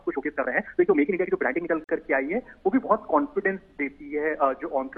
को शोकेस कर रहे हैं तो एक जो मेक इन इंडिया की जो ब्रांडिंग निकल करके आई है वो भी बहुत कॉन्फिडेंस देती है जो